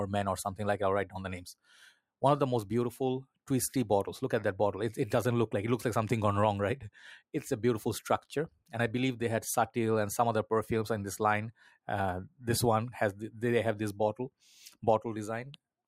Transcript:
men or something like that. I'll write down the names. One of the most beautiful twisty bottles. Look at that bottle. It, it doesn't look like it looks like something gone wrong, right? It's a beautiful structure, and I believe they had Satil and some other perfumes in this line. Uh, this one has the, they have this bottle bottle design.